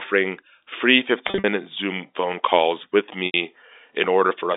offering free 15 minute Zoom phone calls with me in order for us